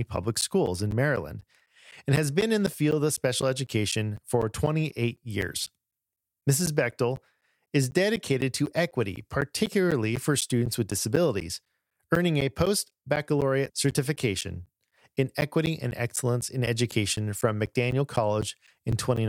Public Schools in Maryland and has been in the field of special education for 28 years. Mrs. Bechtel is dedicated to equity, particularly for students with disabilities, earning a post baccalaureate certification in equity and excellence in education from McDaniel College in